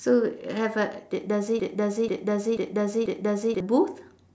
so have a d~ does it booth